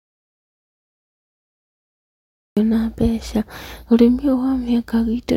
makĩona mbeca. Ũrĩmi ũyũ wa mĩanga guitũ